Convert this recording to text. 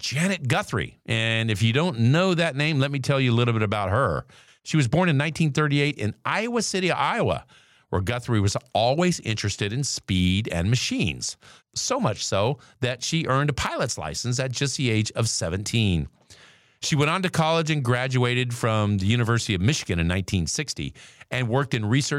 Janet Guthrie. And if you don't know that name, let me tell you a little bit about her. She was born in 1938 in Iowa City, Iowa where Guthrie was always interested in speed and machines, so much so that she earned a pilot's license at just the age of 17. She went on to college and graduated from the University of Michigan in 1960 and worked in research